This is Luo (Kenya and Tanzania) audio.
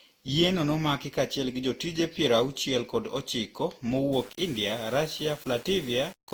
Yieno nomaki kachiel gi jotije piero auchie kod ochiko mowuok India, Russia, Flatvia